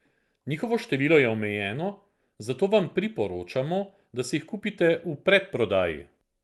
Njihovo število je omejeno, zato vam priporočamo, da si jih kupite v predprodaji.